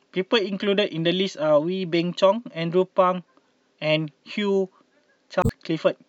people included in the list are Wee Beng Chong Andrew Phang and Hugh Charles Clifford